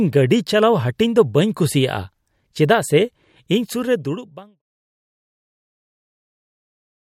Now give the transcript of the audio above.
ᱤᱧ ᱜᱟᱹᱰᱤ ᱪᱟᱞᱟᱣ ᱦᱟᱹᱴᱤᱧ ᱫᱚ ᱵᱟᱹᱧ ᱠᱩᱥᱤᱭᱟᱜᱼᱟ ᱪᱮᱫᱟᱜ ᱥᱮ ᱤᱧ ᱥᱩᱨ ᱨᱮ ᱫᱩᱲᱩᱵ ᱵᱟᱝ ᱵᱟᱰᱟᱭ ᱦᱚᱲᱟᱜ ᱥᱚ ᱵᱟᱧ ᱥᱟᱦᱟᱣ ᱫᱟᱲᱮᱭᱟᱜᱼᱟ ᱾